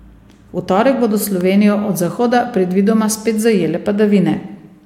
V torek bodo Slovenijo od zahoda predvidoma spet zajele padavine.